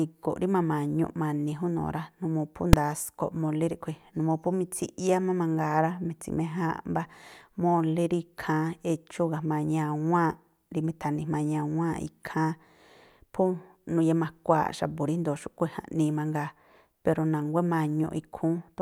rí ma̱ma̱ñuꞌ ma̱ni̱ jún no̱o rá, numuu phú ndasko̱ꞌ mólé ríꞌkhui̱. Numuu phú mitsiꞌyá má mangaa rá, mi̱tsi̱méjáánꞌ mbá mólé rí ikháán échú ga̱jma̱a ñawáánꞌ, rí mi̱tha̱ni̱ jma̱a ñawáánꞌ ikháán, phú nuyamakuaaꞌ xa̱bu̱ ríndo̱o xúꞌkhui̱ jaꞌnii mangaa. Pero na̱nguá ima̱ñuꞌ ikhúún,